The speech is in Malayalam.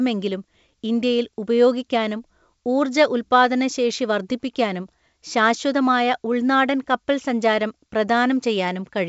ജലമെങ്കിലും ഇന്ത്യയിൽ ഉപയോഗിക്കാനും ഊർജ്ജ ഉൽപ്പാദന ശേഷി വർദ്ധിപ്പിക്കാനും ശാശ്വതമായ ഉൾനാടൻ കപ്പൽസഞ്ചാരം പ്രധാനാം ചെയ്യാനും കഴിയും.